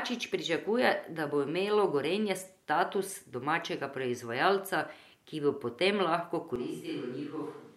Dačić pričakuje, da bo imelo Gorenje status domačega proizvajalca, ki bi potem lahko koristilo njihov